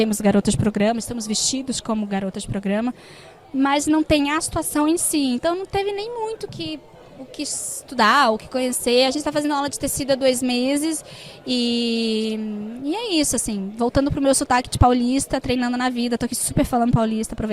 temos garotas programa, estamos vestidos como garotas programa, mas não tem a situação em si. Então, não teve nem muito que o que estudar, o que conhecer. A gente está fazendo aula de tecido há dois meses e, e é isso, assim. Voltando para o meu sotaque de paulista, treinando na vida. Tô aqui super falando paulista,